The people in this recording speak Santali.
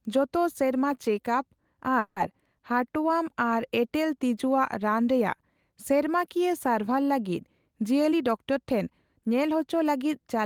ᱡᱚᱛᱚ ᱥᱮᱨᱢᱟ ᱪᱮᱠᱼᱟᱯ ᱟᱨ ᱦᱟᱨᱴᱳᱣᱟᱢ ᱟᱨ ᱮᱸᱴᱮᱞ ᱛᱤᱡᱩᱣᱟᱜ ᱨᱟᱱ ᱨᱮᱭᱟᱜ ᱥᱮᱨᱢᱟᱠᱤᱭᱟᱹ ᱥᱟᱨᱵᱷᱟᱨ ᱞᱟᱹᱜᱤᱫ ᱡᱤᱭᱟᱹᱞᱤᱰᱟᱠᱛᱚᱨ ᱴᱷᱮᱱ ᱧᱮᱞᱚᱪᱚ ᱞᱟᱹᱜᱤᱫ